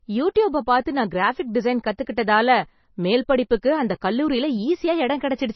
யூட்டுபை பார்த்து, நான் graphic design கத்துக்கிட்டதால, மேல்படிப்புக்கு அந்த கல்லூரியில் ஈஸியா எடம் கெடைச்சிடுச்சு..